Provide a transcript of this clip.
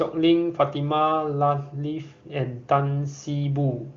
Sow Lin Fatimah Lateef and Tan See Boo